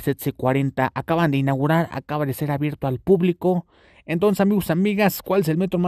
Merced C40. Acaban de inaugurar, acaba de ser abierto al público. Entonces, amigos, amigas, ¿cuál es el metro más